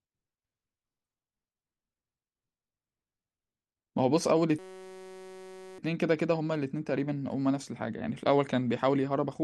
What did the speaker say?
ما هو بص اول اتنين كده كده هما الاتنين تقريبا هما نفس الحاجه يعني في الاول كان بيحاول يهرب اخوه